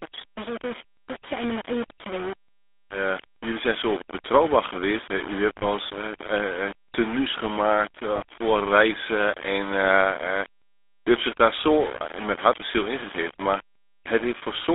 Dus het is, dat zijn er maar even twee. Eh, jullie zijn zo betrouwbaar geweest. Hè? U hebt wel eens uh, tenues gemaakt voor reizen. En u hebt zich daar zo met hart en ziel ingegeven. Maar het heeft voor